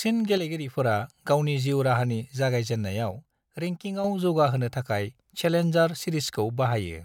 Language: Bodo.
गेलेगिरिफोरा गावनि जिउ राहानि जागायजेन्नायाव रेंकिंआव जौगाहोनो थाखाय चेलेन्जार सिरिसखौ बाहायो।